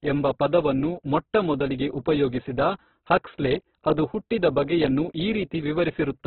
ಎಂಬ ಪದವನ್ನು ಮೊಟ್ಟಮೊದಲಿಗೆ ಉಪಯೋಗಿಸಿದ ಹಕ್ಸ್ಲೆ ಅದು ಹುಟ್ಟಿದ ಬಗೆಯನ್ನು ಈ ರೀತಿ ವಿವರಿಸಿರುತ್ತಾನೆ